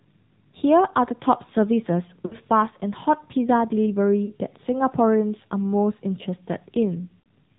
here are the top services with fast and hot pizza delivery that Singaporeans are most interested in